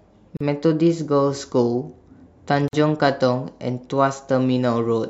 Methodist Girls' School Tanjong Katong and Tuas Terminal Road